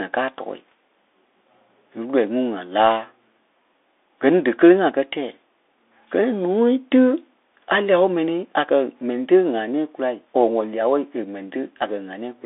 ŋa káa tɔɔ dí lɔ́ii ŋuŋ ŋai laa. Gɛ ni dí kéleŋ-ŋa kɛ́ tɛɛ. Gɛ́ ni ǹúui tí a lia-wóo mɛni a kɛ́ mɛnii tí ŋaa nɛ̃ɛ kulai or wɔ̂ lia-woo e mɛni tí a kɛ́ ŋaa nɛ̃ɛ